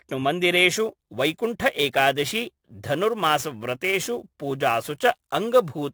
विष्णुमन्दिरेषु वैकुण्ठ एकादशी, धनुर्मासव्रतेषु पूजासु च अङ्गभूता